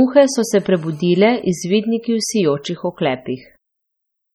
Muhe so se prebudile, izvidniki v sijočih oklepih.